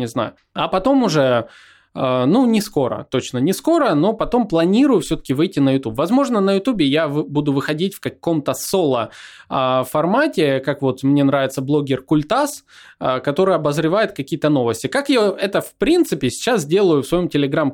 не знаю. А потом уже а, ну, не скоро, точно не скоро, но потом планирую все-таки выйти на YouTube. Возможно, на YouTube я буду выходить в каком-то соло а, формате, как вот мне нравится блогер Культас, а, который обозревает какие-то новости. Как я это, в принципе, сейчас делаю в своем